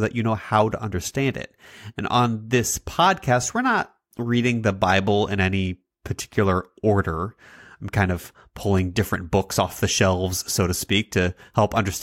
that you know how to understand it. And on this podcast, we're not reading the Bible in any particular order. I'm kind of pulling different books off the shelves, so to speak, to help understand